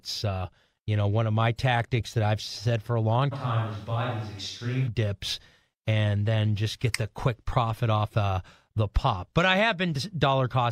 Uh, you know, one of my tactics that I've said for a long time is buy these extreme dips, and then just get the quick profit off uh, the pop. But I have been dollar cost